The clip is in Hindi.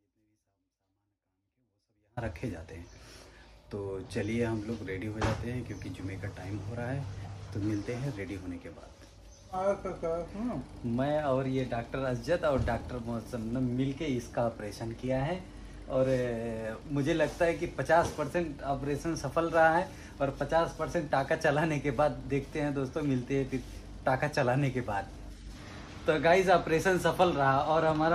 रखे जाते हैं तो चलिए हम लोग रेडी हो जाते हैं क्योंकि जुमे का टाइम हो रहा है तो मिलते हैं रेडी होने के बाद मैं और ये डॉक्टर अजद और डॉक्टर मोहसम ने मिल इसका ऑपरेशन किया है और मुझे लगता है कि 50 परसेंट ऑपरेशन सफल रहा है और 50 परसेंट टाका चलाने के बाद देखते हैं दोस्तों मिलते हैं फिर टाका चलाने के बाद तो गाइज ऑपरेशन सफल रहा और हमारा